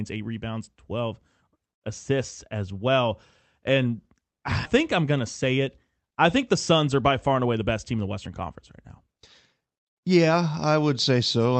eight rebounds, 12 assists as well. And I think I'm going to say it. I think the Suns are by far and away the best team in the Western Conference right now. Yeah, I would say so.